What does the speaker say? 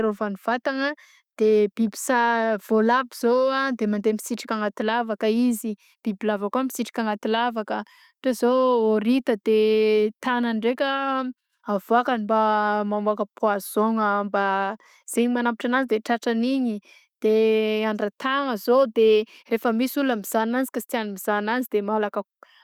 erôvany vatagna de biby sa vaolavo zao a de mandeha misitrika agnaty lavaka izy bibilava kôa misitriky agnaty lavaka a; ohatra zao ôrita de tagnany ndraika avoakany mba amôka poison-gna mba zegny manambotra anazy de tratragniny e; de andratagna zao de rehefa misy olona mizaha agnazy ka tsy tiagny mizaha ananzy de malak-